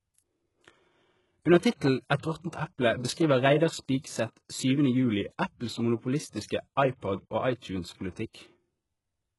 Under tittelen "Et råttent eple" beskriver Reidar Spigseth 7. juli Apples monopolistiske iPod- og iTunes-politikk.